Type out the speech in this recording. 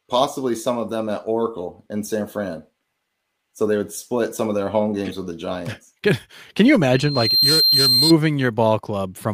possibly some of them at Oracle in San Fran. So they would split some of their home games with the Giants. Can, you imagine like you're you're moving your ball club from